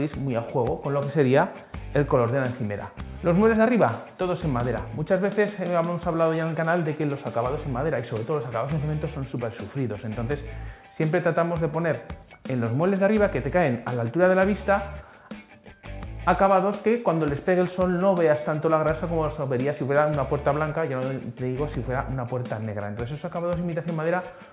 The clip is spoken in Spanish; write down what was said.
gris muy a juego con lo que sería el color de la encimera. Los muebles de arriba, todos en madera. Muchas veces eh, hemos hablado ya en el canal de que los acabados en madera y sobre todo los acabados en cemento son súper sufridos, entonces siempre tratamos de poner en los muebles de arriba que te caen a la altura de la vista acabados que cuando les pegue el sol no veas tanto la grasa como lo verías si fuera una puerta blanca, ya no te digo si fuera una puerta negra. Entonces esos acabados imitación madera